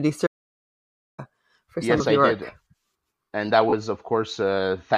service for some yes, of your I work. Did. And that was, of course, uh,